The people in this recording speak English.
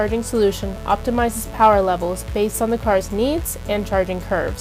charging solution optimizes power levels based on the car's needs and charging curves.